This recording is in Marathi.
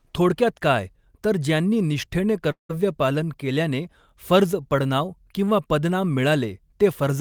थोडक्यात काय तर ज्यांनी निष्ठेने कर्तव्य पालन केल्याने फर्ज पड़नाव किंवा पदनाम मिळाले ते